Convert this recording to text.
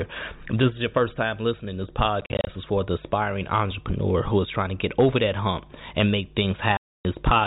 If this is your first time listening, this podcast is for the aspiring entrepreneur who is trying to get over that hump and make things happen. This